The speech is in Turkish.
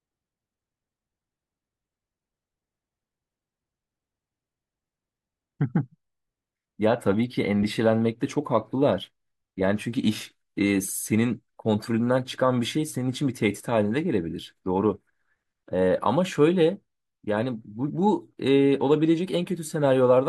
Ya tabii ki endişelenmekte çok haklılar. Yani çünkü iş e, senin kontrolünden çıkan bir şey senin için bir tehdit haline de gelebilir. Doğru. E, ama şöyle yani bu, bu e, olabilecek en kötü senaryolardan